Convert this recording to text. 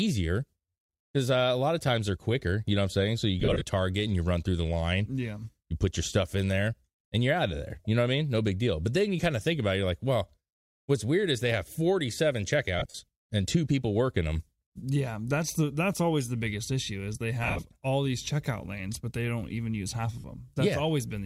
easier because uh, a lot of times they're quicker. You know what I'm saying? So you go to Target and you run through the line. Yeah. You put your stuff in there and you're out of there. You know what I mean? No big deal. But then you kind of think about it, you're like, well, what's weird is they have 47 checkouts and two people working them. Yeah, that's the that's always the biggest issue is they have all these checkout lanes, but they don't even use half of them. That's yeah. always been